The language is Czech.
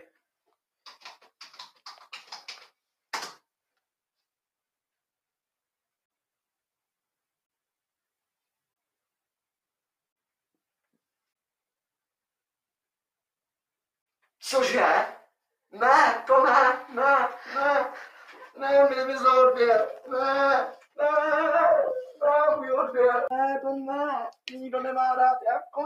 Cože? Ne, to ne, ne, ne, ne, mi nevzal odběr, ne. Ne, to ne, nikdo nemá rád, já končím,